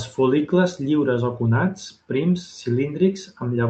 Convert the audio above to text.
fol·licles lliures o connats, prims, cilíndrics amb